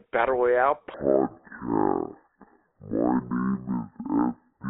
Battle Royale podcast. My name is Essdii.